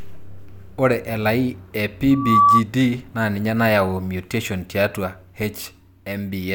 Ore elai e PBGD naa ninye nayau e mutation tiatua HMBS